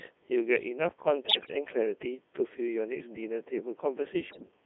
you'll get enough context and clarity to fuel your next dinner table conversation